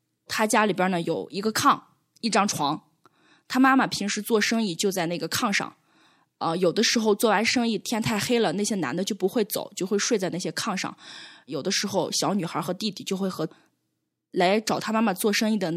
他家里边呢有一个炕，一张床。他妈妈平时做生意就在那个炕上，啊，有的时候做完生意天太黑了，那些男的就不会走，就会睡在那些炕上。有的时候小女孩和弟弟就会和。来找他妈妈做生意的